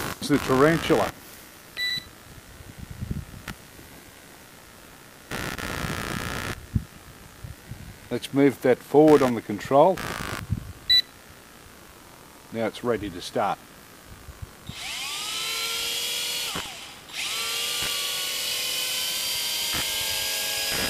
It's the tarantula. Let's move that forward on the control. Now it's ready to start.